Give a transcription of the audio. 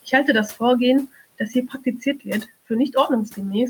Ich halte das Vorgehen, das hier praktiziert wird, für nicht ordnungsgemäß